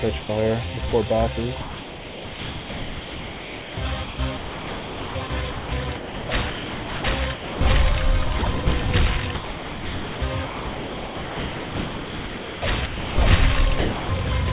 Pitchfire before bosses.